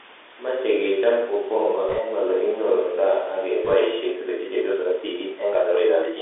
Mache kechop Ubongo eng'ole kinyorundoi ak kepoishe sikoitchi chepyosok ak tipik eng' kasarwek ab pichiindo